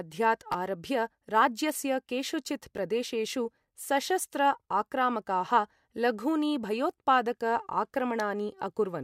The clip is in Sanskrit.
मध्यात् आरभ्य राज्यस्य केषुचित् प्रदेशेषु सशस्त्र आक्रामकाः लघूनि भयोत्पादक आक्रमणानि अकुर्वन्।